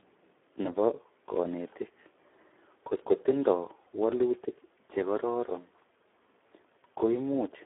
nebo konetik kotkotindoi walutik chekororon koimuch